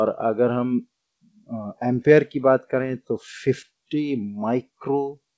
अगर हम एम्पेयर की बात करें तो 50 माइक्रो